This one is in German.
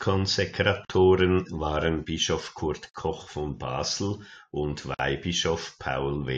Mitkonsekratoren waren Bischof Kurt Koch von Basel und Weihbischof Paul